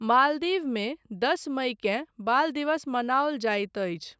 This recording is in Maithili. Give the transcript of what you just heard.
मालदीवमे दस मईकेँ बाल दिवस मनाओल जाइत अछि।